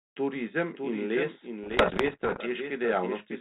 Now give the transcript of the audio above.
Turizem in les sta dve strateški dejavnosti